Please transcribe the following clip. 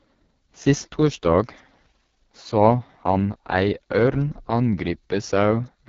Sist torsdag så han ei ørn angripe sau